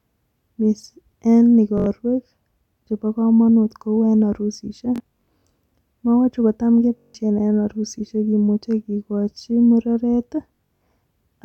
mauweee. chuu kotam. kebaisheee. eng harusisheek